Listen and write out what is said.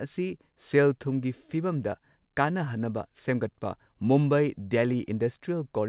ꯑꯁꯤ ꯁꯦꯜ ꯊꯨꯝꯒꯤ ꯐꯤꯚꯝꯗ ꯀꯥꯟꯅꯍꯟꯅꯕ ꯁꯦꯝꯒꯠꯄ ꯃꯨꯝꯕꯥꯏ ꯗꯦꯜꯂꯤ ꯏꯟꯗꯁꯇ꯭ꯔꯤꯌꯦꯜ